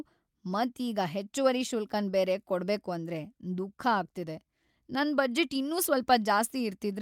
ಮತ್ ಈಗ ಹೆಚ್ಚುವರಿ ಶುಲ್ಕನ್ ಬೇರೆ ಕೊಡ್ಬೇಕು ಅಂದ್ರೆ ದುಃಖ ಆಗ್ತಿದೆ. ನನ್ ಬಜೆಟ್ ಇನ್ನೂ ಸ್ವಲ್ಪ ಜಾಸ್ತಿ ಇರ್ತಿದ್ರೆ